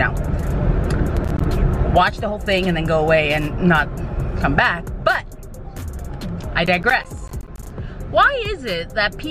know, watch the whole thing and then go away and not come back. But I digress. Why is it that